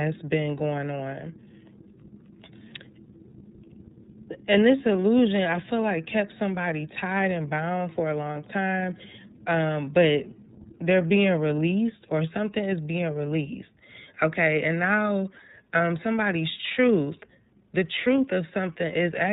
that's been going on and this illusion i feel like kept somebody tied and bound for a long time um, but they're being released or something is being released okay and now um, somebody's truth the truth of something is